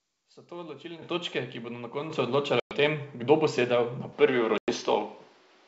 So to odločilne točke, ki bodo na koncu odločale tem, kdo bo sedel na prvi vroči stol?